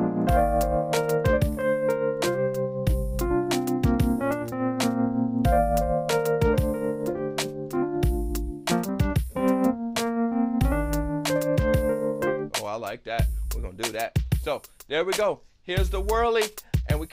Oh, I like that. We're gonna do that. So there we go. Here's the whirly, and we